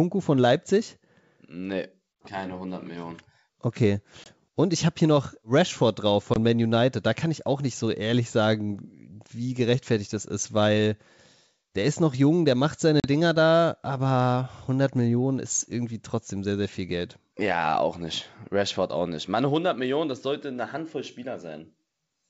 Nkunku von Leipzig. Nee, keine 100 Millionen. Okay. Und ich habe hier noch Rashford drauf von Man United. Da kann ich auch nicht so ehrlich sagen, wie gerechtfertigt das ist, weil der ist noch jung, der macht seine Dinger da, aber 100 Millionen ist irgendwie trotzdem sehr, sehr viel Geld. Ja, auch nicht. Rashford auch nicht. Meine 100 Millionen, das sollte eine Handvoll Spieler sein.